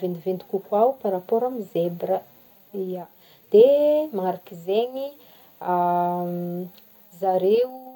maventiventy kokoa par rapport amy zebra, ya dia manaraky zegny, zareo